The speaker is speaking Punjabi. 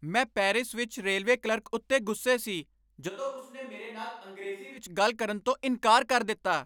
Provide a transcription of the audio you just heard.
ਮੈਂ ਪੈਰਿਸ ਵਿੱਚ ਰੇਲਵੇ ਕਲਰਕ ਉੱਤੇ ਗੁੱਸੇ ਸੀ ਜਦੋਂ ਉਸ ਨੇ ਮੇਰੇ ਨਾਲ ਅੰਗਰੇਜ਼ੀ ਵਿੱਚ ਗੱਲ ਕਰਨ ਤੋਂ ਇਨਕਾਰ ਕਰ ਦਿੱਤਾ।